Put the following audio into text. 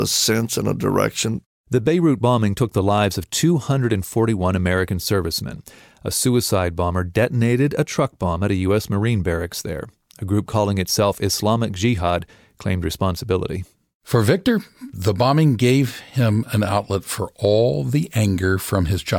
a sense and a direction. The Beirut bombing took the lives of 241 American servicemen. A suicide bomber detonated a truck bomb at a U.S. Marine barracks there. A group calling itself Islamic Jihad claimed responsibility. For Victor, the bombing gave him an outlet for all the anger from his